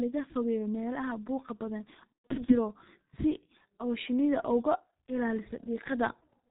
laga fogeeyaa meelaha buuqa badan ka jiro si ay shinnida uga ilaaliso diiqada.